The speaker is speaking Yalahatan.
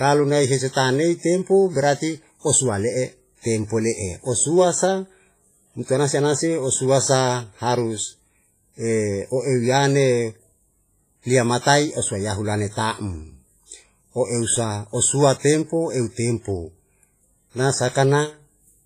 kalu nai hese tanei tempo berati osua le'e tempo le'e osua sa umtua na si anasi o suasa harus o e iane lia matai osua yahu lane ta'm o eu sa osua tempo eu tempo na sakana